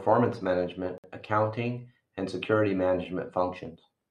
Performance Management, Accounting and Security Management functions.